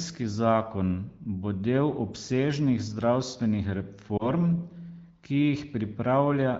zakon bo del obsežnih zdravstvenih reform, ki jih pripravlja